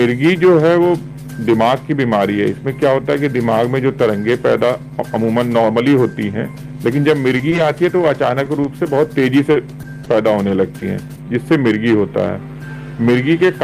मिर्गी जो है वो दिमाग की बीमारी है इसमें क्या होता है कि दिमाग में जो तरंगे पैदा अमूमन नॉर्मली होती हैं लेकिन जब मिर्गी आती है तो अचानक रूप से बहुत तेजी से पैदा होने लगती हैं जिससे मिर्गी होता है मिर्गी के